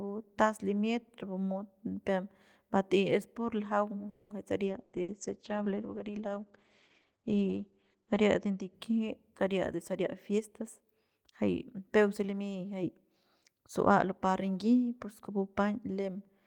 taz limiet de rapu mut nipem mbat'ey es pur ljaung jay saria desechable de rapu kari ljaung y saria de ndikijit de saria de saria fiestas jay peuk se limy jay sua lupa rinyiji pus kupu paiñ lem